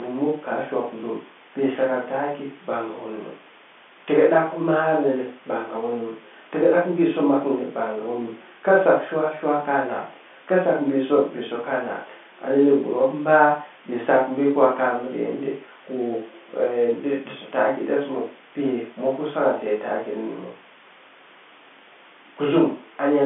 mop ka shwa kusum sakal taki ba nga kuni muw tɨ kɨ ɗak mar ni ba nga kuni muw tɨ kɨ ɗak ɓiso ni ɗii, ba nga kuni muw, kɨ sak shwa shwa ka nat, kɨ sak biso ka nat anile pak ngurum mop ba yi sak ɓi ku nya ka mɨryem ɗe ku ɗi so taki ɗes muw pe mop ku sakal ku mop set taki ni muw. Kusum ani'a